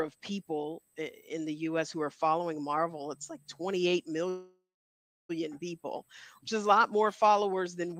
of people in the U.S. who are following Marvel, it's like 28 million people, which is a lot more followers than we have on any of our